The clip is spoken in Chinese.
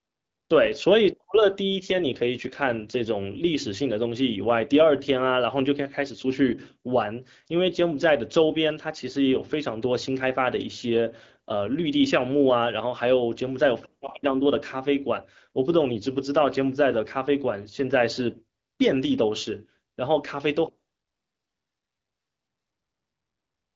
对，所以除了第一天你可以去看这种历史性的东西以外，第二天啊，然后你就可以开始出去玩，因为柬埔寨的周边它其实也有非常多新开发的一些呃绿地项目啊，然后还有柬埔寨有非常非常多的咖啡馆，我不懂你知不知道柬埔寨的咖啡馆现在是遍地都是，然后咖啡都